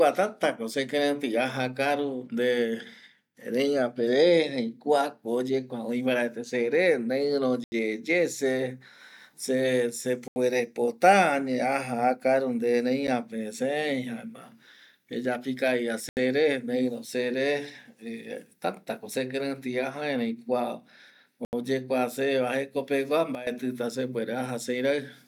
tata ko sekirei tei aja akaru nde reiape re erei kua ko oyekua oi paraete se re, neiro yeye se sepuere pota añae aja akaru nde reia pe sei jaema eyapo ikavi va se re, neiro se re eh tata ko sekirei tei aja erei kua oyekua se va jekopegua mbaetita sepuere aja sei rai